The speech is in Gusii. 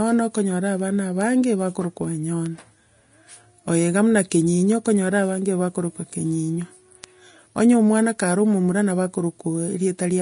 anyona, okonyora abana abange bakorokwa anyona. Oiya iga buna kenyinya, okonyora abange bakorokwa kenyinya. Onya omwana kare omomura nabo akorokwa erieta ria